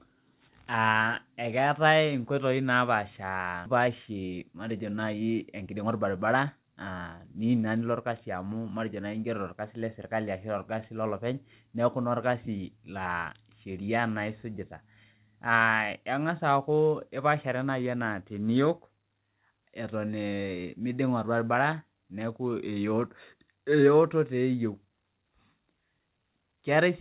Aa ekeetai inkoitoi napaasha nipaashie matejo nai enkiding'a olbaribara aa niyim naa nilo olkasi amu matejo naa in'giero tolkasi le serkali ashu tolkasi lolopeny neeku naa olkasi laa sheria naa isujita aa eng'as aaku ipaashare nai enaa teniyok eton miding'a olbaribara neeku eyooto taa eyieu Keetai